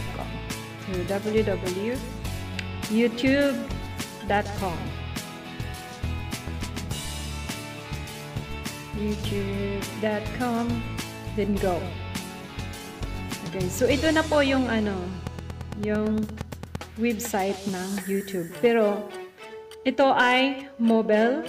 So, www.youtube.com youtube.com youtube.com then go okay so ito na po yung ano yung website ng youtube pero ito ay mobile